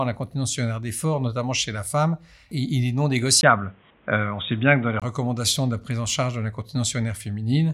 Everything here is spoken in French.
à la continence urinaire d'effort, notamment chez la femme, il est non négociable. on sait bien que dans les recommandations de la prise en charge de la continence urinaire féminine,